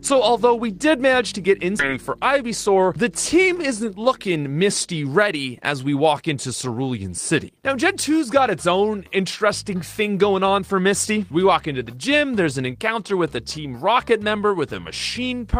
So although we did manage to get in training for Ivysaur, the team isn't looking misty ready as we walk into Cerulean City. Now, Gen 2's got its own interesting thing going on for Misty. We walk into the gym, there's an encounter with a Team Rocket member with a machine